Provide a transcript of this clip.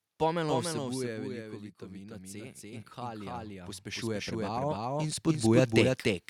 Pomelo vsebuje veliko vitamina C in kalija, pospešuje prebavo in spodbuja tek.